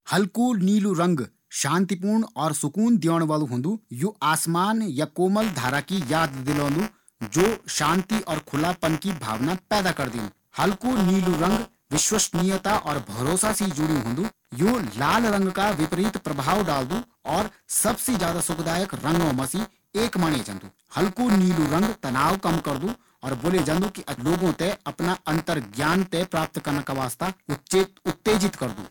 हल्कू नीलू रंग शांतिपूर्ण और सुकून देंण वालू होंदू। यू आसमान या कोमल धारा की याद दिलोंदू। जू शांति और खुलापन की भावना पैदा करदिन। यू विश्वासनियता और भरोसा से जुड़ियूँ होंदू। यू लाल रंग का विपरीत प्रभाव डालदू। और सबसे ज्यादा सुखदायक रंगों मा से एक माणे जांदू। यू तनाव कम करदू। और बोले जांदू यू लोगों थें अंतर्ग्यान प्राप्त करना का वास्ता उत्तेजित करदू।